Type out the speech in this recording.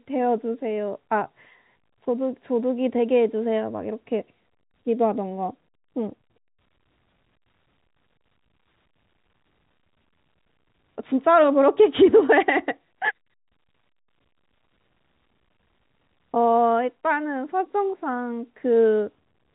되어주세요. 아, 도둑, 도둑이 되게 해주세요. 막 이렇게 기도하던가. 응, 진짜로 그렇게 기도해. 어, 일단은 설정상 그